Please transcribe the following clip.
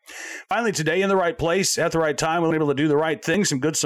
Finally, today, in the right place, at the right time, we'll able to do the right thing. Some good